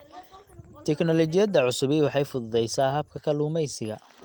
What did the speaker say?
Tignoolajiyada cusubi waxay fududaysaa habka kalluumaysiga.